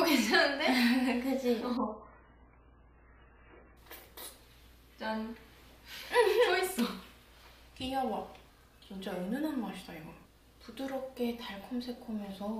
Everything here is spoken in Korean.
괜찮은데? 그지? 어. 짠. 쳐있어. 귀여워. 진짜 은은한 맛이다, 이거. 부드럽게 달콤새콤해서